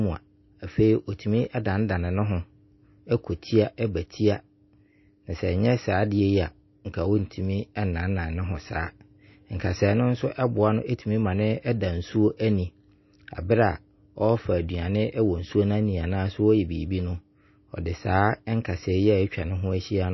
a, afei ɔtumi danedane ne ho, ɛɛɔ tia ba tia. Na sɛ ɛnyɛ saa adeɛ yi a, ɔntumi nnane nnane ne ho saa. Nkaseɛ yi nso ɛboa no ma no tumi da nsuo no ani wɔ berɛ ɔfa aduane wɔ nsuo no ani anaa sɛ ɔyɛ biribi no. Saa nkaseɛ yi a atwa ne ho ahyia